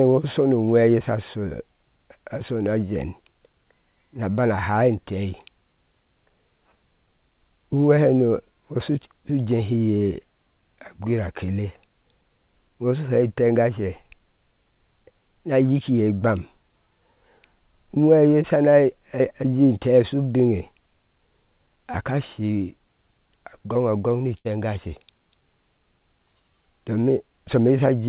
yom shoni a shona a jen na bana haa intɛɛ uŋweno shu jehiye a gwira kele. iŋo shu hea tengashe na yikiye igbam uŋweye sha e ajen ɛtee shubiŋ aka shi agɔŋ agoŋ ni tengashe ɔmi ye